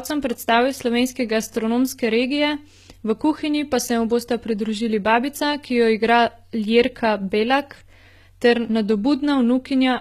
predstavil slovenske gastronomske regije, v kuhinji pa se mu bosta pridružili babica, ki jo igra Ljerka Belak, ter nadobudna vnukinja